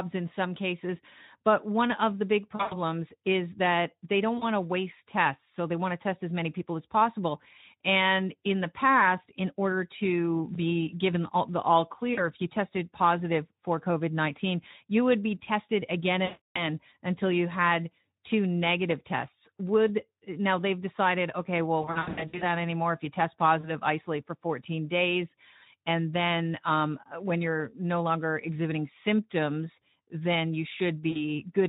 in some cases, but one of the big problems is that they don't want to waste tests, so they want to test as many people as possible. And in the past, in order to be given all, the all clear, if you tested positive for COVID nineteen, you would be tested again and again until you had two negative tests would now they've decided okay well we're not going to do that anymore if you test positive isolate for 14 days and then um, when you're no longer exhibiting symptoms, then you should be good